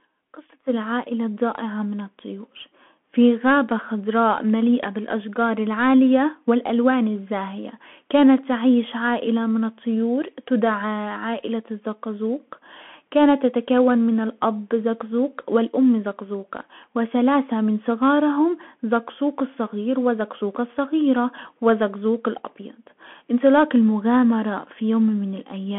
قصة العائلة الضائعة من الطيور، في غابة خضراء مليئة بالاشجار العالية والالوان الزاهية، كانت تعيش عائلة من الطيور تدعى عائلة الزقازوق. كانت تتكون من الاب زقزوق، والام زقزوقة، وثلاثة من صغارهم، زقزوق الصغير، وزقزوقة الصغيرة، وزقزوق الابيض. انزلاق المغامرة في يوم من الايام